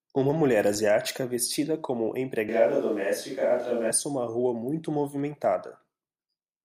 Uma mulher asiática vestida como empregada doméstica atravessa uma rua muito movimentada.